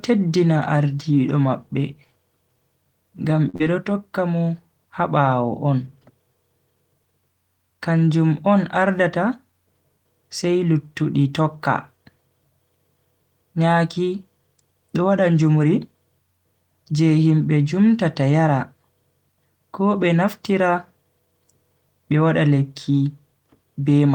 teddina ardiido mabbe ngam be do tokka mo ha bawo on kanjum on ardata sai luttudi tokka. nyaki do wada njumri je himbe njumtata yara ko be naftira be wada lekki be